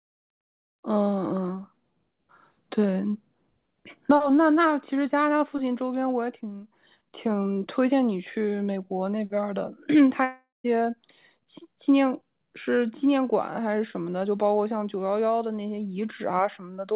嗯嗯，对，那那那，其实加拿大附近周边我也挺挺推荐你去美国那边儿的，它些纪纪念是纪念馆还是什么的，就包括像九幺幺的那些遗址啊什么的都